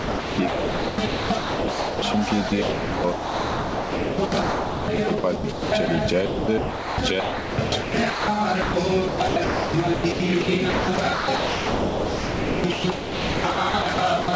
स्थापित की गई है चलिए इसके दर्शन कीजिए और यहाँ आके बाबा जी की कृपा लीजिए चलिए जय गुरुदेव जय महाराज